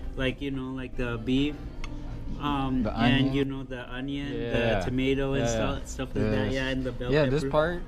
like you know, like the beef um, and you know the onion, yeah. the tomato, and yeah. stuff, stuff like that. Yeah, and the bell yeah. Pepper. This part